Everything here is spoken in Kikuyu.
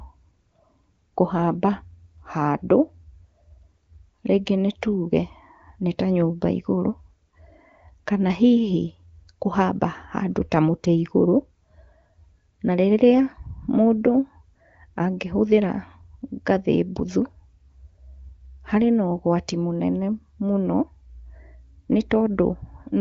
kũhaba handũ rĩngĩ nĩ tuge nĩta nyũmba igũrũ kana hihi kũhaba handũ ta mũtĩ igũrũ narĩrĩa mũndũ angĩhũthĩra ngathĩ buthu harĩ na ũgwati mũnene mũno nĩ tondũ